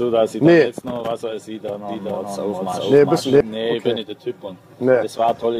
dass ich nee. jetzt noch was ich da noch einen Mods aufmarsch. Nee, bist du nicht. Nee, okay. bin nicht der Typ. Und nee. Das war eine tolle